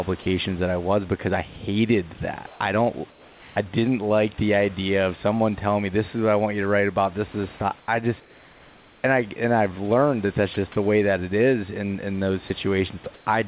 publications that I was because I hated that. I don't I didn't like the idea of someone telling me this is what I want you to write about. This is stuff. I just and I and I've learned that that's just the way that it is in in those situations. But I